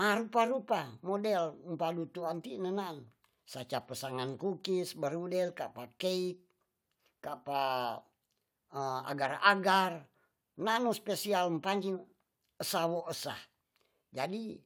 Marupa-rupa model umpadutu antinenang seca pasangankukis barudel kapakeit kapa agar-agar nanos spesial manju sawosa jadi